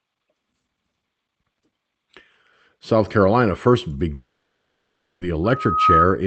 South Carolina first began the electric chair